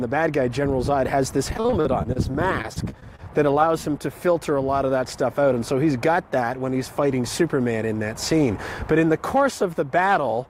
the bad guy, General Zod, has this helmet on, this mask that allows him to filter a lot of that stuff out. And so he's got that when he's fighting Superman in that scene. But in the course of the battle,